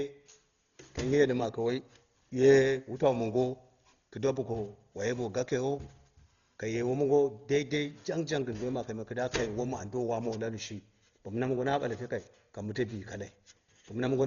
ye wutau mongo kiduwa boko waye bo gakegheu kaye wutau mongo dei jangjang gɨn boim aka jimai kiduwa koyo wom an do wamowo la lushui. Bo mi na mongo bii kalai, bo mɨna mongo